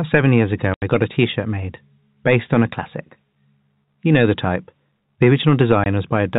seven years ago, I got a t shirt made, based on a classic. You know the type. The original design was by a